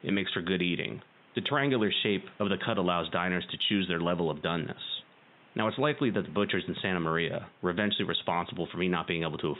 it makes for good eating. The triangular shape of the cut allows diners to choose their level of doneness. Now, it's likely that the butchers in Santa Maria were eventually responsible for me not being able to